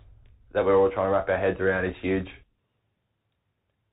that we're all trying to wrap our heads around is huge.